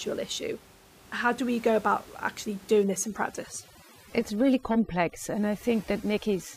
issue. How do we go about actually doing this in practice? It's really complex. And I think that Nicki's